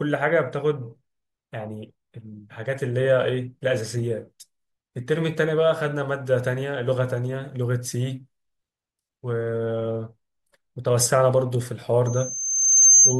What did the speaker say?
كل حاجة بتاخد يعني الحاجات اللي هي إيه الأساسيات الترم التاني بقى خدنا مادة تانية لغة تانية لغة سي وتوسعنا برضو في الحوار ده